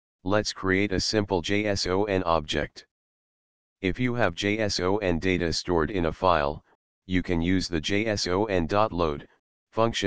let's create a simple JSON object. If you have JSON data stored in a file, you can use the JSON.load function